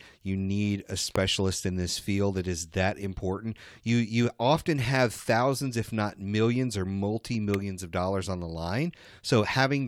You need a specialist in this field. It is that important. You you often have thousands, if not millions, or multi millions of dollars on the line. So having